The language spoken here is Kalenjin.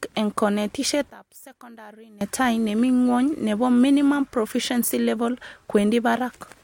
eng konetishetab sokondari netai nemi nywong nebo Minimum Proficiency Level kwendi barak